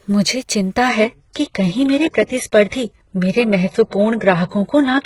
मुझे चिंता है कि कहीं मेरे प्रतिस्पर्धी मेरे महत्वपूर्ण ग्राहकों को न